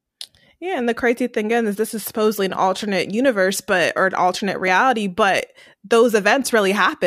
Yeah, and the crazy thing again is this is supposedly an alternate universe, but or an alternate reality, but those events really happen.